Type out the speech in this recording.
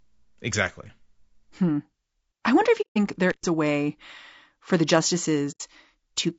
Exactly. Hmm. I wonder if think there a way for the justices to